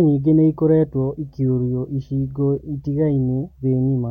nyingĩ nĩĩkoretwo ikĩũrio icigo itigaine thĩ ng'ima.